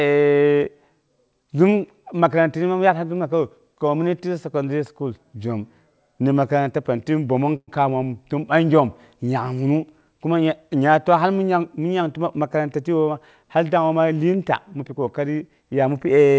eei gin yarsim to makaranta community secondary school jom. Mɨn makaranta kam tin dəmong kaamom tin bagyom nang nyimu kuma nya təm hal min nyang ti tiwa makaranta ti eei ha dangnga ma limka mi pi kokari yami